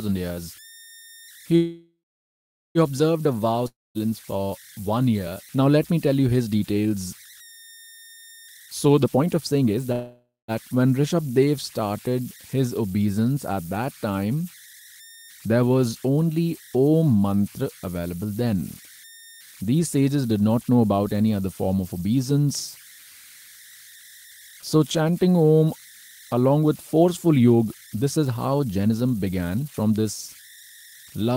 years. He observed a vow silence for one year. Now, let me tell you his details. So, the point of saying is that when Rishabh Dev started his obeisance at that time, there was only Om mantra available then. These sages did not know about any other form of obeisance. So, chanting Om along with forceful yoga, this is how Jainism began from this